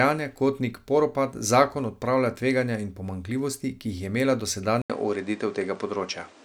Marjane Kotnik Poropat zakon odpravlja tveganja in pomanjkljivosti, ki jih je imela dosedanja ureditev tega področja.